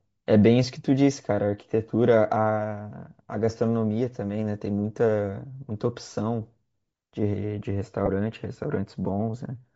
É bem isso que tu disse, cara. A arquitetura, a, a gastronomia também, né? Tem muita, muita opção de, de restaurante, restaurantes bons, né?